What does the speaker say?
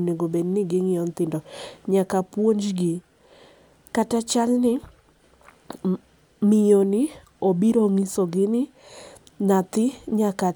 onego bed ni gi ng'iyo nyithindo nyaka puonj gi. Kata chal ni miyo ni obiro ng'iso gi ni nyathi nyaka